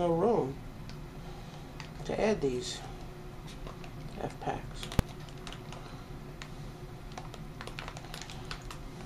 no room to add these. F-Packs.